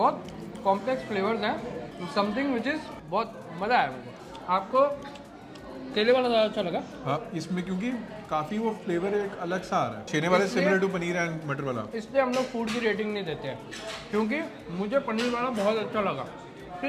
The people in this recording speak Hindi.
बहुत कॉम्प्लेक्स फ्लेवर्स हैं समथिंग विच इज़ बहुत मज़ा आया मुझे आपको केले वाला ज़्यादा अच्छा लगा हाँ इसमें क्योंकि काफ़ी वो फ्लेवर एक अलग सा आ रहा है छेने वाले सिमिलर टू पनीर एंड मटर वाला इसलिए हम लोग फूड की रेटिंग नहीं देते हैं क्योंकि मुझे पनीर वाला बहुत अच्छा लगा फिर